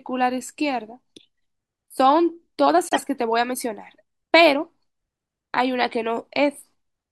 ventricular izquierda son todas las que te voy a mencionar, pero hay una que no es.